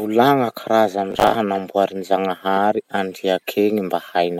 Mivolagna karazan-draha namboarin-janahary andriaky egny mba hainao.